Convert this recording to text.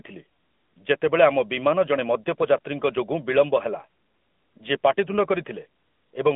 ଯେତେବେଳେ ଆମ ବିମାନ ଜଣେ ମଦ୍ୟପ ଯାତ୍ରୀଙ୍କ ଯୋଗୁଁ ବିଳମ୍ବ ହେଲା, ଯିଏ ପାଟିତୁଣ୍ଡ କରିଥିଲେ ଏବଂ